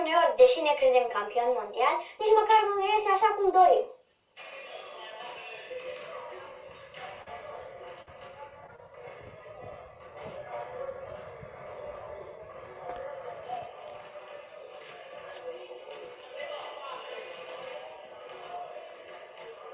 uneori, deși ne credem campion mondial, nici măcar nu ne iese așa cum dorim.